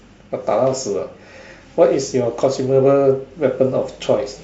要打到死啊 what is your consumable weapon of choice